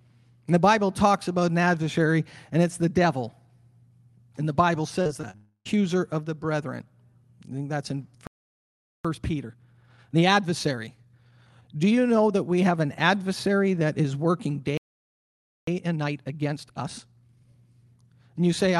And the Bible talks about an adversary, and it's the devil. And the Bible says that accuser of the brethren. I think that's in 1 Peter. The adversary. Do you know that we have an adversary that is working day and night against us? And you say,